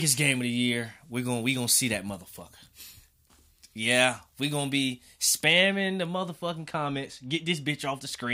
game of the year. We're gonna we gonna see that motherfucker. Yeah, we're gonna be spamming the motherfucking comments. Get this bitch off the